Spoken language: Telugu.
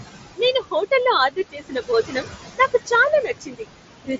నేను హోటల్లో ఆర్డర్ చేసిన భోజనం నాకు చాలా నచ్చింది.